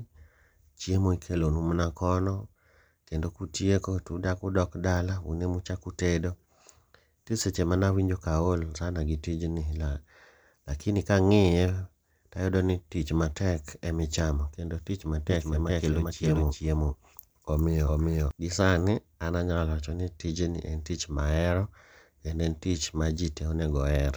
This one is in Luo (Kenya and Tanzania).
chiemo ikelonu mana kono kendo kutieko tuchakudok dala un emuchakutedo. Nitie seche mana winjo kaol sana gi tijni la, lakini kang'iye tayudo ni tich matek emichamo kendo tich matek ema kelo chiemo. Omiyo gi sani an anyalo wacho ni tijni en tich mahero kendo en tich ma ji te onego oher.